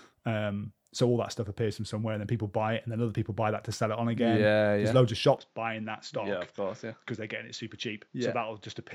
Um, so all that stuff appears from somewhere, and then people buy it, and then other people buy that to sell it on again. Yeah, There's yeah. loads of shops buying that stock. Yeah, of course, yeah. Because they're getting it super cheap. Yeah. So that'll just appear